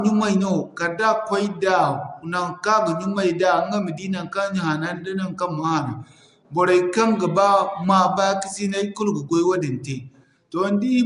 ɲumay no, kala da a koy da naŋkaŋ a ga ɲumay da iŋga ma di naŋkaŋ hanan da naŋkaŋ man hanan. Boray kaŋ ga ba ma, baakasinay kulu ga koy wadin tey. Toh ni di